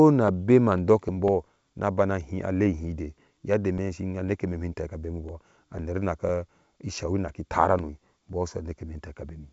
na bema andok embɔɔ na bana a lei ihide yadda eme shin ne na neke me shin teka bemi shi wheng a new naka show naka show naka tar hano bo